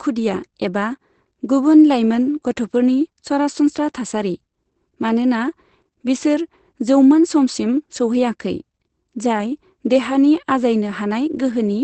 खुदिआ एबा गुबुन लाइमोन गथ'फोरनि सरासनस्रा थासारि, मानोना बिसोर जौमोन समसिम सौहैयाखै, जाय देहानि आजायनो हानाय गोहोनि